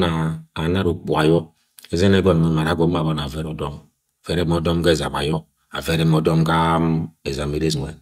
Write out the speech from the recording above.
a amara okpuga ayo ezen egot nwe ma ara gomo aboni avere odom avere odom ga ezam ayo avene ma odom ga-m-m ezam eres nwe